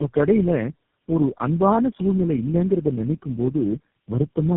கடையில ஒரு அன்பான சூழ்நிலை இல்லங்கறத நினைக்கும்போது வருத்தமா